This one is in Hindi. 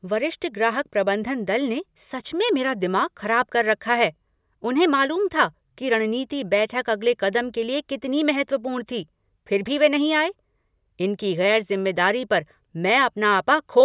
वरिष्ठ ग्राहक प्रबंधन दल ने सच में मेरा दिमाग ख़राब कर रखा है। उन्हें मालूम था कि रणनीति बैठक अगले कदम के लिए कितनी महत्वपूर्ण थी फ़िर भी वे नहीं आए। इनकी गैर ज़िम्मेदारी पर मैं अपना आपा खो